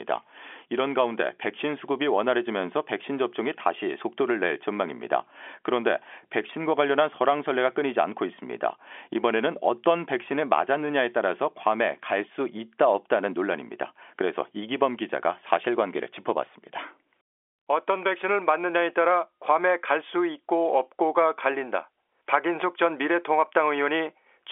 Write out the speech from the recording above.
이런 가운데 백신 수급이 원활해지면서 백신 접종이 다시 속도를 낼 전망입니다. 그런데 백신과 관련한 설랑설레가 끊이지 않고 있습니다. 이번에는 어떤 백신을 맞았느냐에 따라서 괌에 갈 수 있다 없다는 논란입니다. 그래서 이기범 기자가 사실관계를 짚어봤습니다. 어떤 백신을 맞느냐에 따라 괌에 갈수 있고 없고가 갈린다. 박인숙 전 미래통합당 의원이